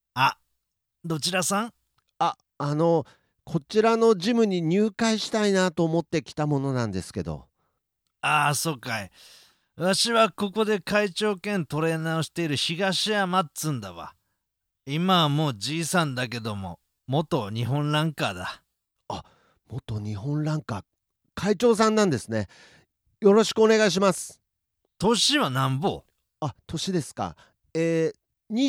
あどちらさんああのこちらのジムに入会したいなと思って来たものなんですけどああそうかいわしはここで会長兼トレーナーをしている東山っつんだわ今はもうじいさんだけども元日本ランカーだあ元日本ランカー会長さんなんですねよろしくお願いします年はなんぼあ、年ですか。えー、